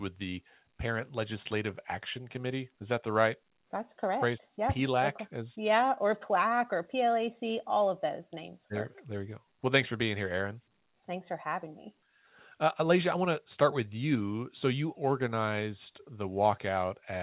with the Parent Legislative Action Committee. Is that the right? That's correct. Phrase? Yeah. PLAC. As... Yeah, or PLAC or PLAC, all of those names. There, there we go. Well, thanks for being here, Erin. Thanks for having me. Uh, Alasia, I want to start with you. So you organized the walkout